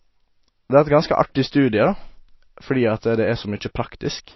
Det er et ganske artig studie, da, fordi at det er så mye praktisk.